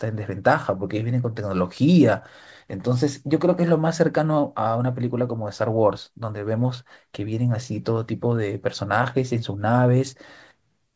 en desventaja porque ellos vienen con tecnología. Entonces, yo creo que es lo más cercano a una película como Star Wars, donde vemos que vienen así todo tipo de personajes en sus naves.